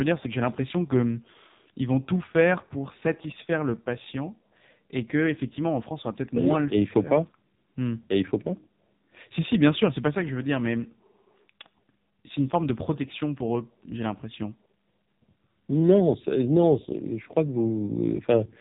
veux dire, c'est que j'ai l'impression qu'ils hum, vont tout faire pour satisfaire le patient et que, effectivement, en France, on va peut-être moins le faire. Et il faut pas Hmm. Et il faut pas. Si, si, bien sûr, c'est pas ça que je veux dire, mais c'est une forme de protection pour eux, j'ai l'impression. Non, non, je crois que vous. Enfin,